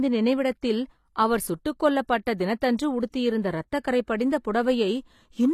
நினைவிடத்தில், அவர் சுட்டுக் கொல்லப்பட்ட தினத்தன்று உடுத்தியிருந்த ரத்தக்கறை படிந்த புடைவையை